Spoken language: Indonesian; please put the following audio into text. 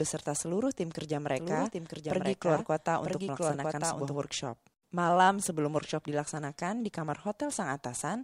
beserta seluruh tim kerja mereka pergi keluar kota untuk melaksanakan sebuah workshop. Malam sebelum workshop dilaksanakan di kamar hotel sang atasan,